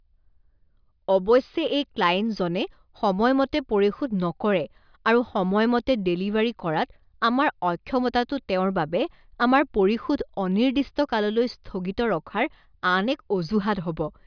অৱশ্যে এই ক্লায়েণ্টজনে সময়মতে পৰিশোধ নকৰে আৰু সময়মতে ডেলিভাৰী কৰাত আমাৰ অক্ষমতাটো তেওঁৰ বাবে আমাৰ পৰিশোধ অনিৰ্দিষ্ট কাললৈ স্থগিত ৰখাৰ আন এক অজুহাত হ'ব।